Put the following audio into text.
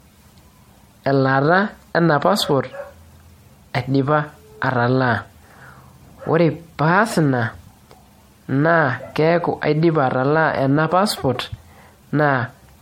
elaata ena passport aidipa atalaa. Ore paas ina, naa keeku aidipa atalaa ena passport, naa